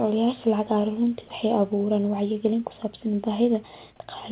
Ololayaasha lacag ururinta waxay abuuraan wacyigelin ku saabsan baahida dhaqaale